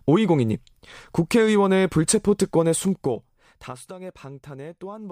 5202님, 국회의원의 불체포 특권에 숨고 다수당의 방탄에 또 한